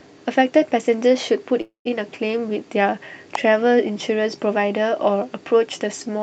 affected passengers should put in A claim with their travel insurance provider or approach the small